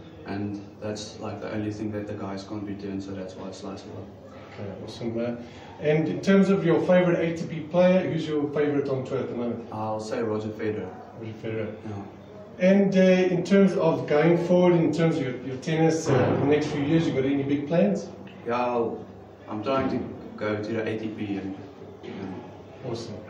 and that's like the only thing that the guys can't doing. so that's why I slice a lot. Okay, awesome there. And in terms of your favourite ATP player, who's your favourite on tour at the moment? I'll say Roger Federer. Roger Federer. Yeah. And uh, in terms of going forward, in terms of your, your tennis, uh, the next few years, you got any big plans? Yeah, I'll, I'm trying to go to the ATP. And, Awesome,